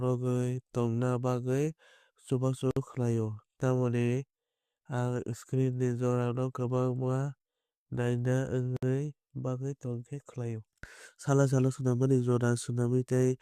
khorogwui tongna bagwi chubachu khlaio. Tamoni ang screen ni jora no kwbang ma naina wngwui bagwui tonkhe khlaio. Salo salo swnammani jora swnamwi tei